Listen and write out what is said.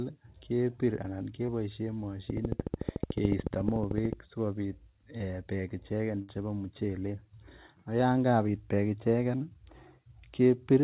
kebir anan keboishen moshinit ii keisto mobek sikobit bek icheken chebo muchelek ak yan kabit bek icheken kebir